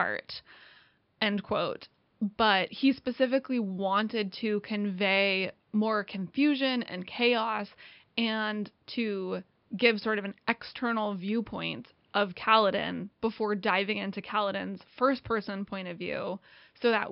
start. End quote. But he specifically wanted to convey more confusion and chaos and to give sort of an external viewpoint of Kaladin before diving into Kaladin's first person point of view so that